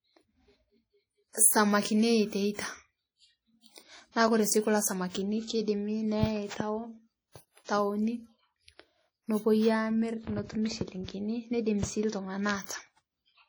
samakini eitaitaa naakore sii kulo samakinii keidimi neyai town taoni nopuoi amir notumi shilingini neidim sii ltunaga atam.